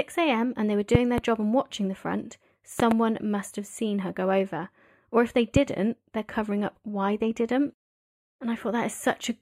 6 a.m. and they were doing their job and watching the front, someone must have seen her go over. Or if they didn't, they're covering up why they didn't. And I thought that is such a